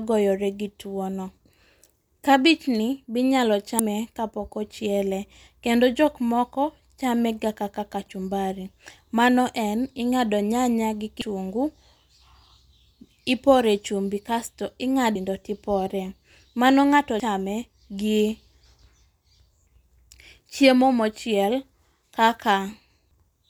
goyore gi twono. Kabichni be inyalo chame ka pok ochiele, kendo jok moko, chamega kaka kachumbari. Mano en, ing'ado nyanya gi kitunguu, ipore chumbi kasto ing'ade tipore. Mano ng'ato chame, gi, chiemo mochiel kaka